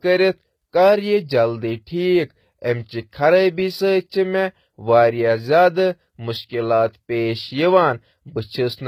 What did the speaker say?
تِکیٛازِ مےٚ چھِ واریٛاہ مُشکِلاتَن ہُنٛد سامنہٕ